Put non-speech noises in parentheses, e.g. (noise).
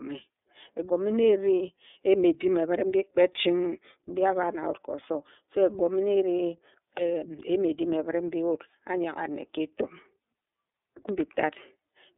Egome na eri eyim edim ebhore kpet ching mbi a bha na wut ka oso, so (unintelligible) egome na eri eyim edim ebhre mbi wut anyagane ka etung. Eyim bi tat,